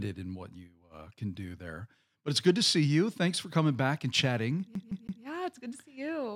in what you uh, can do there. But it's good to see you. Thanks for coming back and chatting. Yeah, it's good to see you.